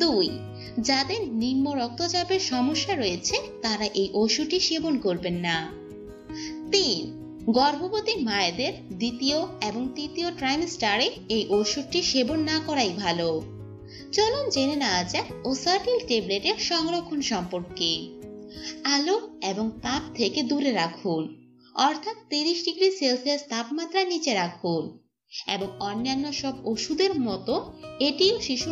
দুই যাদের নিম্ন রক্তচাপের সমস্যা রয়েছে তারা এই ওষুধটি সেবন করবেন না তিন গর্ভবতী মায়েদের দ্বিতীয় এবং তৃতীয় ট্রাইমিস্টারে এই ওষুধটি সেবন না করাই ভালো চলুন জেনে নেওয়া যাক ওসার্টিল ট্যাবলেটের সংরক্ষণ সম্পর্কে আলো এবং তাপ থেকে দূরে রাখুন অর্থাৎ তিরিশ ডিগ্রি সেলসিয়াস তাপমাত্রা নিচে রাখুন এবং অন্যান্য সব ওষুধের মতো এটিও শিশুর